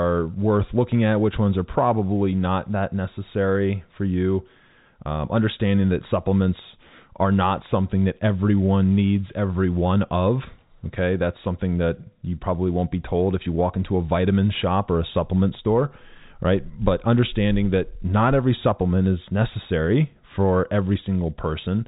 are worth looking at, which ones are probably not that necessary for you. Um, understanding that supplements are not something that everyone needs every one of. Okay, that's something that you probably won't be told if you walk into a vitamin shop or a supplement store, right? But understanding that not every supplement is necessary for every single person.